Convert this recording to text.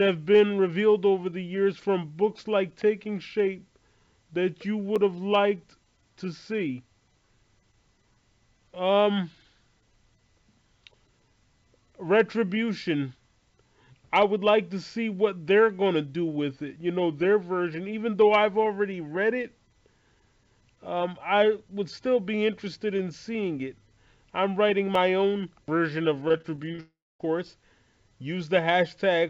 have been revealed over the years from books like Taking Shape that you would have liked to see? Um Retribution I would like to see what they're going to do with it. You know, their version, even though I've already read it, um, I would still be interested in seeing it. I'm writing my own version of Retribution, course. Use the hashtag